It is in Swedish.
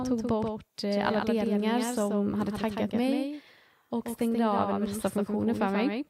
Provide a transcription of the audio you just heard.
tog bort eh, alla delningar som hade taggat mig och stängde av en massa funktioner för mig.